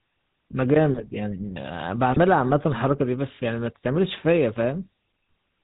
ما جامد يعني آه، بعملها عامة الحركة دي بس يعني ما تتعملش فيا فاهم